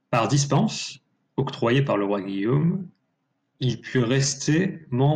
Par dispense, octroyée par le roi Guillaume, il put rester